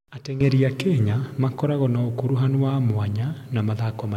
Ateng'eri a Kenya makoragwo na ũkuruhanu wa mwanya na mathako